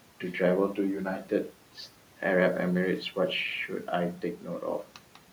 to travel to United Arab Emirates What should I Take note of